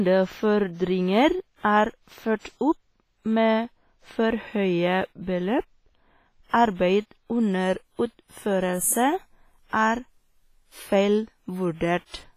Kundefordringer er ført opp med for høye beløp, arbeid under utførelse er feilvurdert.